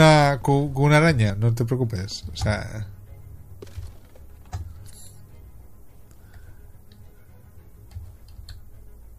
una, con una araña, no te preocupes. O sea.